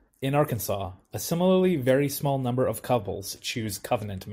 In Arkansas, a similarly very small number of couples choose covenant